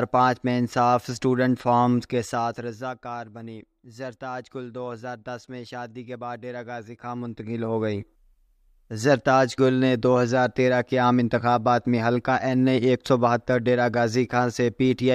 में इंसाफ student form के साथ रजाकार बनी जरताज गुल 2010 में शादी के बाद डेरा गाजी खां मुंतकिल हो गई जरताज गुल ने 2013 के आम इंतबात में हल्का एन ए एक सौ बहत्तर डेरा गाजी खां से पी टी